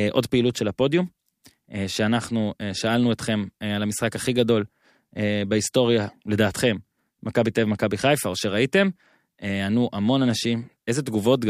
עוד פעילות של הפודיום, שאנחנו שאלנו אתכם על המשחק הכי גדול בהיסטוריה, לדעתכם, מכבי תל אביב, מכבי חיפה, שראיתם, אה, ענו המון אנשים, איזה תגובות